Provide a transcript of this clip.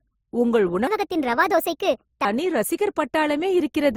உங்கள் உணவகத்தின் ரவா தோசைக்கு தனி ரசிகர் பட்டாளமே இருக்கிறது